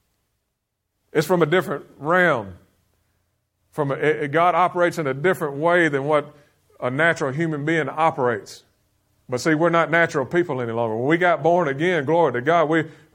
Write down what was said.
It's from a different realm. From a, it, God operates in a different way than what a natural human being operates. But see, we're not natural people any longer. When we got born again, glory to God, we,